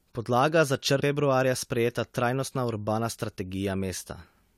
Podlaga za črpanje februarja sprejeta trajnostna urbana strategija mesta.